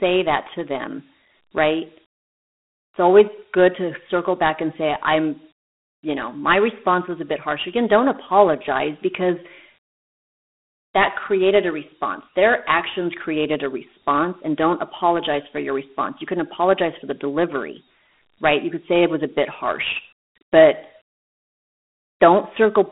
say that to them right it's always good to circle back and say, I'm, you know, my response was a bit harsh. Again, don't apologize because that created a response. Their actions created a response, and don't apologize for your response. You can apologize for the delivery, right? You could say it was a bit harsh, but don't circle